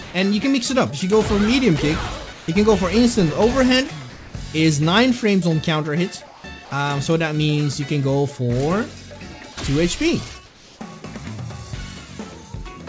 and you can mix it up. If you go for medium kick, you can go for instant overhead. It is nine frames on counter hits. Um, so that means you can go for two HP.